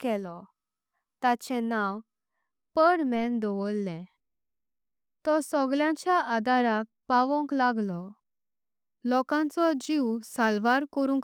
केलॊ ताचे नावं परमण। दॊवॊरलं तॊ सगळ्याचें आधाराक पावंक लागलॊ। लॊकांचॊं जीव सालवार करुंक